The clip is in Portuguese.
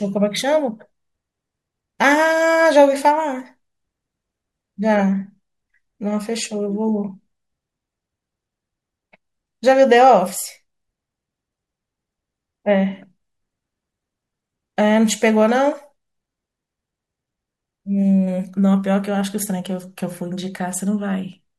Como é que chama? Ah, já ouvi falar. Já. Não, fechou. Eu vou. Já viu The Office? É. É, não te pegou, não? Hum, não, pior que eu acho que o estranho que eu, que eu for indicar, você não vai.